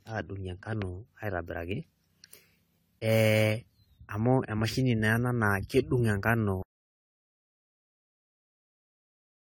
afung'unyie enkano aitobiraki amu emashini naa ena naa kedung' enkano